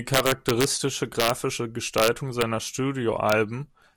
charakteristische graphische Gestaltung seiner Studioalben